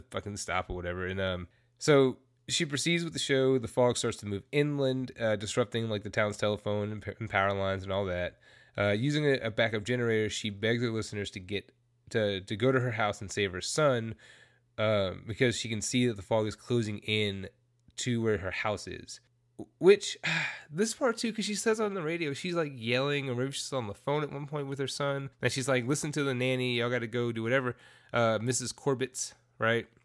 fucking stop or whatever. And um, so she proceeds with the show. The fog starts to move inland, uh, disrupting like the town's telephone and, and power lines and all that. Uh, using a, a backup generator, she begs her listeners to get to, to go to her house and save her son, um, because she can see that the fog is closing in to where her house is. Which this part too, because she says on the radio, she's like yelling, or maybe she's on the phone at one point with her son, and she's like, "Listen to the nanny, y'all got to go do whatever." Uh, Mrs. Corbett's right.